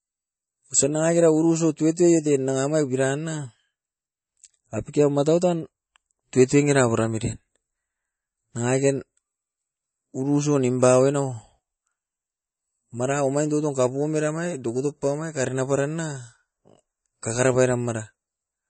Osan nangakera urusu tuitui utin nangamai biran na apike auma toutan tuituin era puram uran. Nangaken urusu nimpa oin nou mana omain tutun kapua mera mai dukudup pau me karina paran na, kakara pairam mara.